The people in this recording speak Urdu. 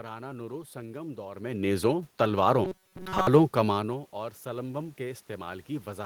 پرانانورو سنگم دور میں نیزوں، تلواروں، ڈھالوں، کمانوں اور سلمبم کے استعمال کی